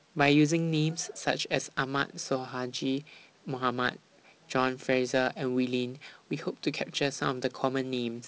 By using Names such as Ahmad Sonhadji Mohamad John Fraser and Wee Lin We Hope to capture Some of The Common Names